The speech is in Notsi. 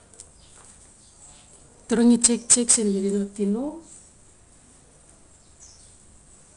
turungi tsektsek siin naxida no tino